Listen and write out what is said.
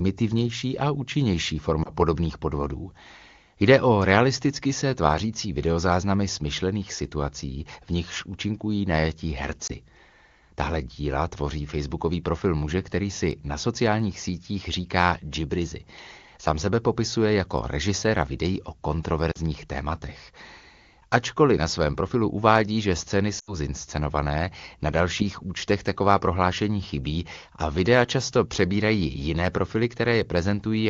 primitivnější a účinnější forma podobných podvodů. Jde o realisticky se tvářící videozáznamy smyšlených situací, v nichž účinkují najetí herci. Tahle díla tvoří facebookový profil muže, který si na sociálních sítích říká Gibrizy. Sám sebe popisuje jako režisér a videí o kontroverzních tématech. Ačkoliv na svém profilu uvádí, že scény jsou zinscenované, na dalších účtech taková prohlášení chybí a videa často přebírají jiné profily, které je prezentují